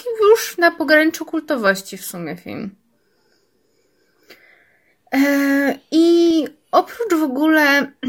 już na pograniczu kultowości w sumie film. E, I oprócz w ogóle